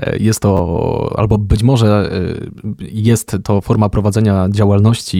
e, jest to, albo być może e, jest to forma prowadzenia działalności,